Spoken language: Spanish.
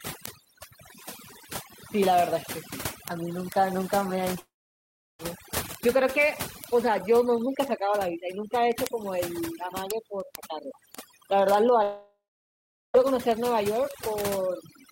Sí, la verdad es que sí. A mí nunca, nunca me ha Entonces, yo creo que, o sea, yo no, nunca he sacado la visa y nunca he hecho como el amague por sacarla. La verdad lo conocer Nueva York por